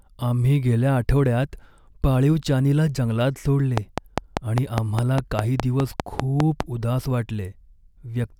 आम्ही गेल्या आठवड्यात पाळीव चानीला जंगलात सोडले आणि आम्हाला काही दिवस खूप उदास वाटले. व्यक्ती